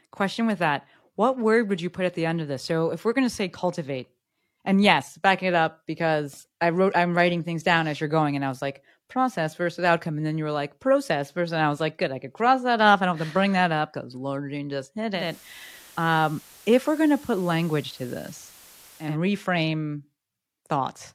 question with that what word would you put at the end of this? So if we're going to say cultivate, and yes, backing it up because I wrote, I'm writing things down as you're going, and I was like, process versus outcome. And then you were like, process versus, and I was like, good, I could cross that off. I don't have to bring that up because Laura just hit it. Um, if we're going to put language to this and reframe thoughts,